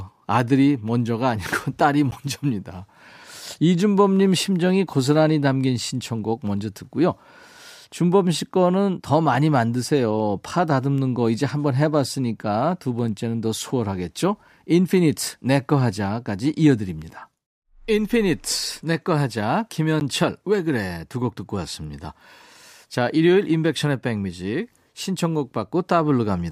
아들이 먼저가 아니고 딸이 먼저입니다. 이준범님 심정이 고스란히 담긴 신청곡 먼저 듣고요. 준범 씨 거는 더 많이 만드세요. 파 다듬는 거 이제 한번 해봤으니까 두 번째는 더 수월하겠죠? 인피니트, 내 거 하자까지 이어드립니다. 인피니트, 내 거 하자, 김현철, 왜 그래? 두 곡 듣고 왔습니다. 자, 일요일 인백션의 백뮤직. 신청곡 받고 따블로 갑니다